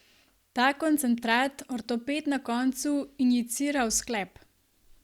Ta koncentrat ortoped na koncu injicira v sklep.